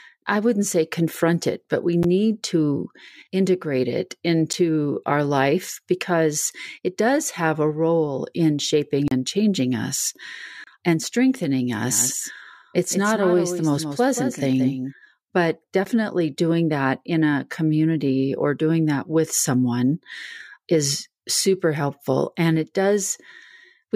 I wouldn't say confront it, but we need to integrate it into our life because it does have a role in shaping and changing us and strengthening us. It's not always the most pleasant thing, but definitely doing that in a community or doing that with someone is super helpful. And it does we